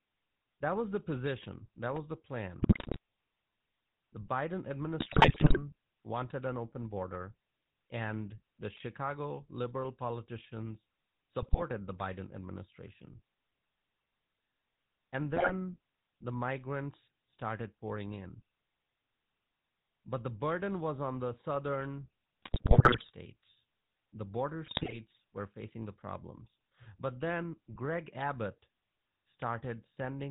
That was the position, that was the plan. The Biden administration wanted an open border and the Chicago liberal politicians supported the Biden administration. And then the migrants started pouring in. But the burden was on the southern border states. The border states were facing the problems. But then Greg Abbott started sending